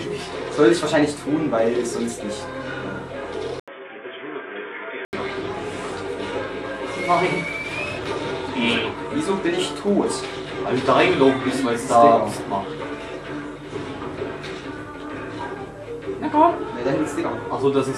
ich nicht. Soll ich wahrscheinlich tun, weil sonst nicht. Jetzt ist es Schule zu lesen. Nein. Äh. Wieso bin ich tot? Weil du da reingelaufen bist, weil es da Angst macht. Tor? Ne, da ist ein Sticker. Achso, da ist ein